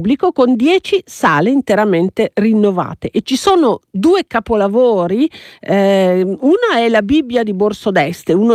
pubblico con 10 sale interamente rinnovate e ci sono due capolavori, eh, una è la Bibbia di Borso d'Este, uno